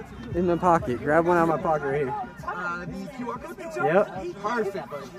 in my pocket. Grab one out of my pocket right here. Uh, QR code Yep. Perfect, buddy.